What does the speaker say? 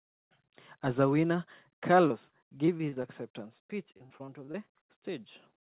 As a winner, Carlos give his acceptance speech in front of the stage.